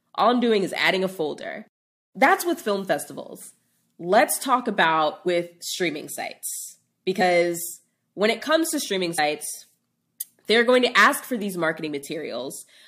All I'm doing is adding a folder that's with film festivals. Let's talk about with streaming sites because when it comes to streaming sites, they're going to ask for these marketing materials,